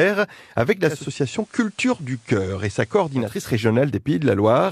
avec l'association Culture du Cœur et sa coordinatrice régionale des Pays de la Loire,